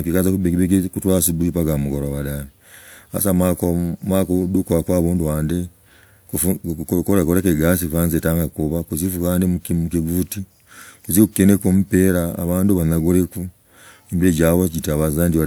khiba tza khubigibigi khuto asubui mbaka jioni sasa mwakadukak abundu hand kulakolekha egasi kwanza emotetaba ekuba gutze efwane mukiguti gutze khukiniko omera ja abandu banakurekw mbili jiabuse jitaba tsa ndio